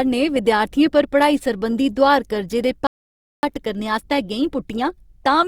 ने विद्यार्थियें पर पढ़ाई सरबंधी दुहार कर्जे दे घट्ट करने आस्तै गैईं पुट्टियां तां